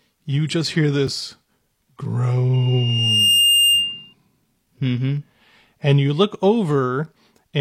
you just hear this groan. Mm-hmm. And you look over,